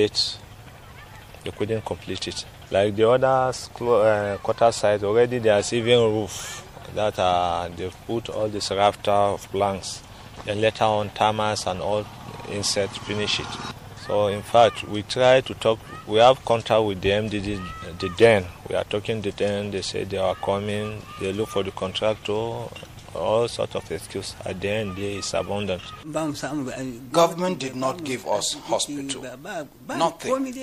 date, they couldn't complete it. Like the other uh, quarter side, already there's even roof that uh, they've put all this rafter of planks and later on, termites and all insects finish it. So in fact, we try to talk, we have contact with the MDG, the den. We are talking to the den, they say they are coming, they look for the contractor, all sorts of excuses. At the end, there is abundant. Government did not give us hospital. Nothing,